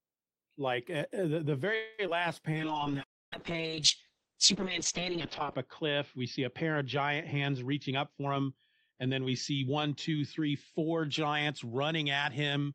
like uh, uh, the, the very last panel on that page superman standing atop a cliff we see a pair of giant hands reaching up for him and then we see one two three four giants running at him